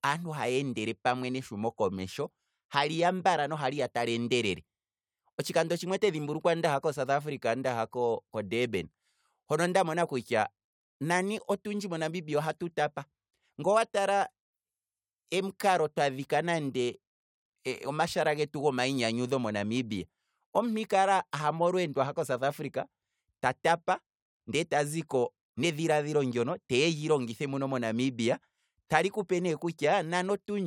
aantu haya endele pamwe neshumo komesho, haliya mbala no haliya tali endelele, otshikando tshimwe ote dhimbulukwa ndaha kosouth africa, ndaha ko durban hono nda mona kutya nani otundji monamibia ohatu tapa, ngoo watala em'kalo twa dhika nande omashala getu gomayinyanyudho monamibia, omuntu ike ali aha molweendo aha kosouth africa, ta tapa ndele taziko nedhilaadhilo ndyono teya eli longithe muno monamibia, tali kupe ne kutya nani otundji,